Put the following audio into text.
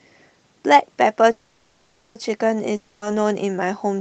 Black Pepper Chicken is known in my